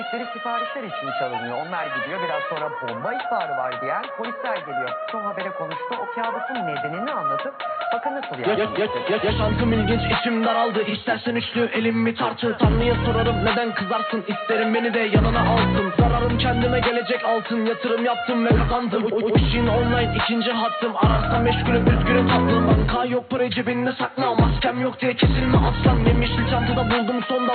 siparişler için çalınıyor. Onlar gidiyor biraz sonra bomba ihbarı var diyen polisler geliyor. Son habere konuştu. O kabusun nedenini anlatıp bakın nasıl ya, ya, ya, ya, Yaşantım ilginç içim daraldı. İstersen üçlü elimi tartı. Tanrı'ya sorarım neden kızarsın. İsterim beni de yanına alsın. Zararım kendi gelecek altın Yatırım yaptım ve kazandım U işin online ikinci hattım Ararsan meşgulüm üzgünüm tatlım Banka yok parayı cebinde sakla Maskem yok diye kesilme aslan Yemişli çantada buldum son dal